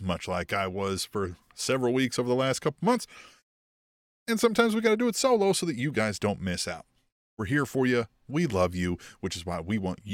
much like I was for several weeks over the last couple months. And sometimes we got to do it solo so that you guys don't miss out. We're here for you. We love you, which is why we want